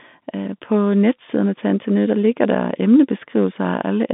På nettsidene til NTNU, der ligger det emnebeskrivelser av alle